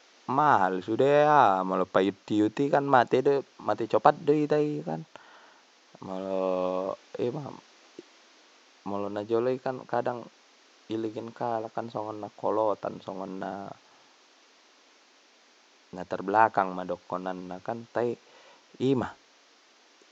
Mahal sude aha molo paiut-iut i kan mate do i mate copat do ita i kan molo ima molo na jolo i kan kadang iligin kalak kan songon na kolotan songon na na tarbelakang ma dokonan na kan tai ima,